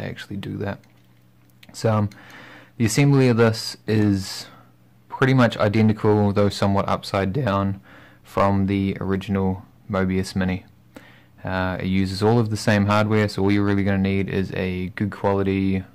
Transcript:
actually do that. So um, the assembly of this is pretty much identical, though somewhat upside down, from the original Mobius Mini. Uh, it uses all of the same hardware, so all you're really going to need is a good quality,